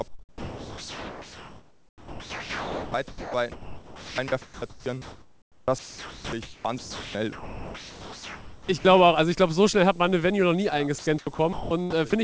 in unsere Szene einfügen und uns anschauen, damit weiterarbeiten, unsere Scheinwerfer platzieren und das ist wirklich wahnsinnig schnell und innovativ, würde ich sagen. Ich glaube auch. Also ich glaube, so schnell hat man eine Venue noch nie eingescannt bekommen. Und äh, finde